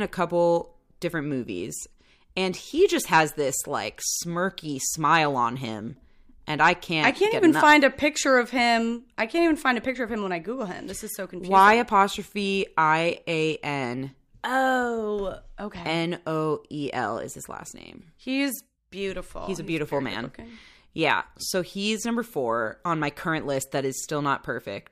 a couple different movies. And he just has this like smirky smile on him. And I can't. I can't even enough. find a picture of him. I can't even find a picture of him when I Google him. This is so confusing. Y apostrophe I A N. Oh, okay. N O E L is his last name. He's Beautiful. He's a beautiful he's man. Looking. Yeah. So he's number four on my current list that is still not perfect.